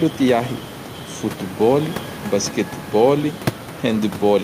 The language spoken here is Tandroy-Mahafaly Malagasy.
ty ahy foot-bôly, basket-bôly, hand-bôly.